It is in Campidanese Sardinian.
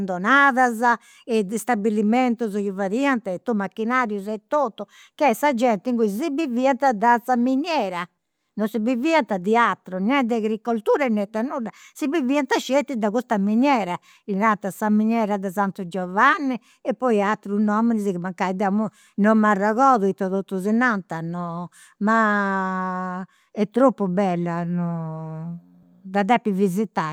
abandonadas, stabilimentus chi fadiant e totu, machinarius e totu, che sa genti inguni si biviat de sa miniera, non si biviant de, nì di agricoltura nì de nudda, si biviant sceti de custa miniera. Ddi narant sa miniera de santu Giovanni e poi aturus nominis chi mancai deu imui non m'arregodu ita totu si nant. Ma est tropu bella, dda depis visitai